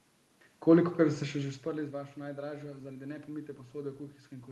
Kolikokrat ste se že sprli z vašo najdražjo zaradi nepomite posode v kuhinjskem